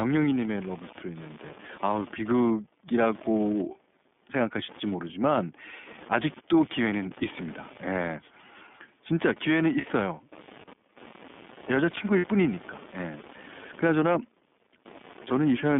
정영희님의 러브 스토리였는데 아우 비극이라고 생각하실지 모르지만 아직도 기회는 있습니다. 예. 진짜 기회는 있어요. 여자친구일 뿐이니까. 예. 그나저나 저는 이